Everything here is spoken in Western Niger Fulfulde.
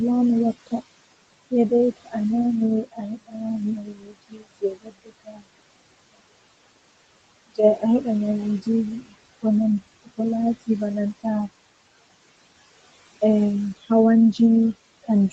laara mi hisni yonki